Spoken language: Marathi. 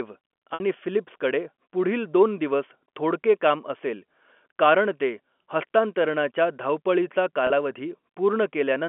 आणि फिलिप्सकडे पुढील दोन दिवस थोडके काम असेल, कारण ते हस्तांतरणाच्या धावपळीचा कालावधी पूर्ण केल्यानंतर